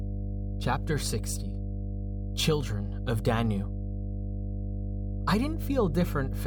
Chapter 60 Children of Danu. I didn't feel different